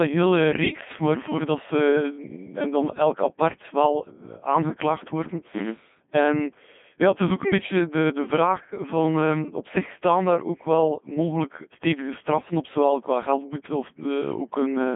een hele reeks waarvoor dat ze eh, en dan elk apart wel eh, aangeklaagd worden. Mhm. En ja, het is ook een beetje de, de vraag van ehm, op zich staan daar ook wel mogelijk stevige straffen op, zowel qua geldboete of eh, ook een eh,